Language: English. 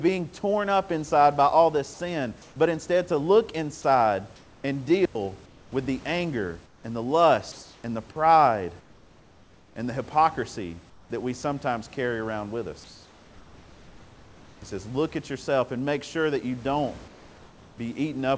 being torn up inside by all this sin, but instead to look inside and deal with the anger and the lust and the pride and the hypocrisy that we sometimes carry around with us. He says, Look at yourself and make sure that you don't be eaten up